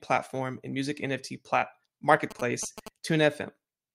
platform and music NFT plat- marketplace, TuneFM.